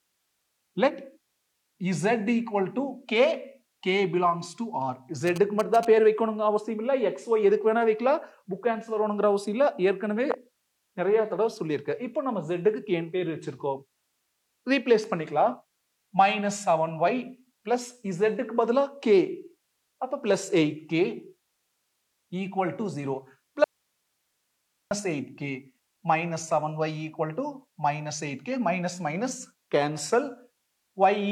let z equal to K K belongs to R ஜெட்டுக்கு மட்டும் தான் பேர் வைக்கணுங்கிற அவசியம் இல்லை எக்ஸ் ஒய் எதுக்கு வேணால் வைக்கலாம் புக் ஆன்சர் வரணுங்கிற அவசியம் இல்லை ஏற்கனவே நிறைய தடவை சொல்லியிருக்கேன் இப்போ நம்ம ஜெட்டுக்கு கேன் பேர் வச்சுருக்கோம் ரீப்ளேஸ் பண்ணிக்கலாம் மைனஸ் செவன் ஒய் ப்ளஸ் இசெட்டுக்கு பதிலாக கே அப்போ plus eight K equal to zero plus minus eight K minus seven Y equal to minus eight K minus minus cancel Y